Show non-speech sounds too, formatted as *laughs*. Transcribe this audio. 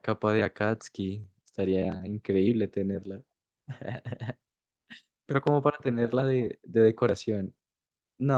capa de Akatsuki estaría increíble tenerla. *laughs* Pero como para tenerla de, de decoración. No,